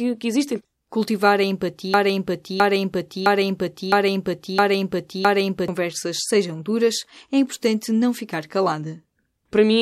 que, que existem. Cultivar a empatia conversas sejam duras, é importante não ficar calada. Para mim